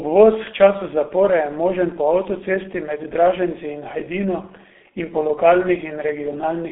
Obvoz v času zapore je možen po avtocesti med Draženci in Hajdino in po lokalnih in regionalnih